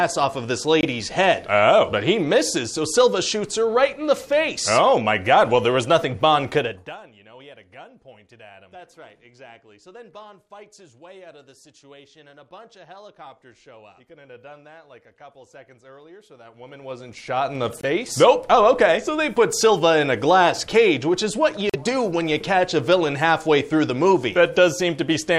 off of this lady's head. Oh. But he misses, so Silva shoots her right in the face. Oh my god, well, there was nothing Bond could have done, you know? He had a gun pointed at him. That's right, exactly. So then Bond fights his way out of the situation, and a bunch of helicopters show up. He couldn't have done that like a couple seconds earlier, so that woman wasn't wasn't shot in the face? Nope. Oh, okay. So they put Silva in a glass cage, which is what you do when you catch a villain halfway through the movie. That does seem to be standard